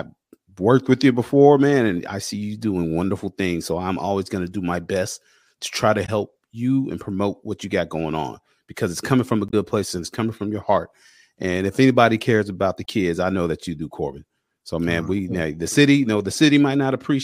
worked with you before, man, and I see you doing wonderful things. So I'm always going to do my best to try to help you and promote what you got going on because it's coming from a good place and it's coming from your heart. And if anybody cares about the kids, I know that you do, Corbin. So, man, we now, the city, you no, know, the city might not appreciate